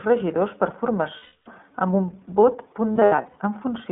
regidors per formació amb un vot ponderat en funció